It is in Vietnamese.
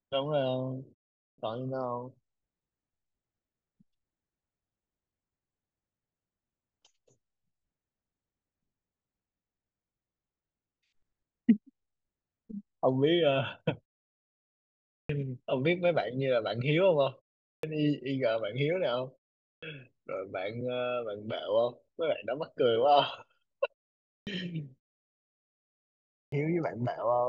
đúng rồi không còn gì nữa không ông biết ờ, ông biết mấy bạn như là bạn Hiếu không không chứ y, y gờ bạn Hiếu nào không rồi bạn ờ, bạn Bảo không mấy bạn đó mắc cười quá không Hiếu với bạn Bảo không